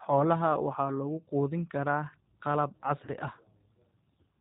Xoolaha waxa lagu quudin karaa qalab casri ah.